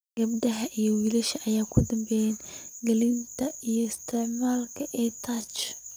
Gabdhaha ayaa wiilasha ka dambeeya gelitaanka iyo isticmaalka EdTech.